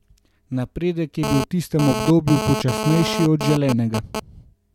Napredek je bil v tistem obdobju počasnejši od želenega.